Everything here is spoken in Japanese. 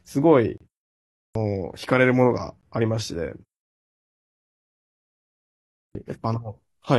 すごい、の、惹かれるものがありまして、い。やっぱあの、は